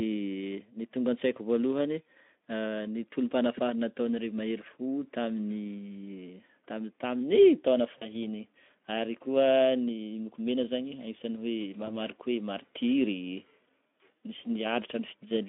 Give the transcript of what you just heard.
ary ny tonga antsaiko voalohany: ny tolom-panafahana nataon'ireo mahery fo tamin'ny- tamin'ny taogno fahigny, ary koa ny loko mena zany agnisan'ny hoe mahamariky hoe maritiry nisy niaritry ny fijaliana